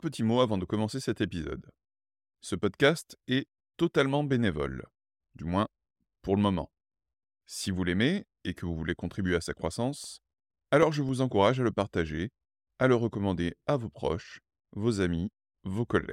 petit mot avant de commencer cet épisode. Ce podcast est totalement bénévole, du moins pour le moment. Si vous l'aimez et que vous voulez contribuer à sa croissance, alors je vous encourage à le partager, à le recommander à vos proches, vos amis, vos collègues.